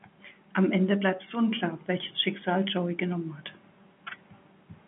Am Ende bleibt es unklar, welches Schicksal Joey genommen hat.